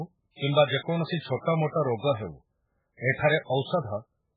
କିମ୍ବା ଯେକୌଣସି ଛୋଟମୋଟ ରୋଗ ହେଉ ଏଠରେ ଔଷଧ